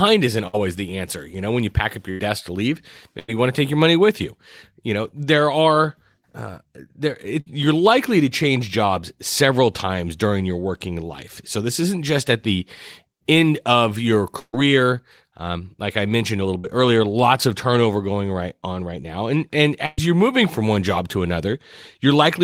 behind isn't always the answer. You know, when you pack up your desk to leave, maybe you want to take your money with you. You know, there are uh, there it, you're likely to change jobs several times during your working life. So this isn't just at the end of your career. Um, like I mentioned a little bit earlier, lots of turnover going right on right now. And and as you're moving from one job to another, you're likely